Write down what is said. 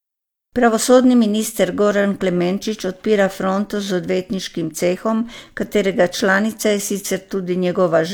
Pravosodni minister Goran Klemenčič odpira fronto z odvetniškim cehom, katerega članica je sicer tudi njegova